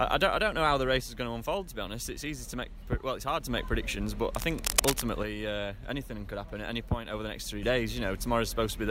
I, don't I don't know how the race is going to unfold. To be honest, it's easy to make well, it's hard to make predictions, but I think ultimately uh, anything could happen at any point over the next three days. You know, tomorrow's supposed to be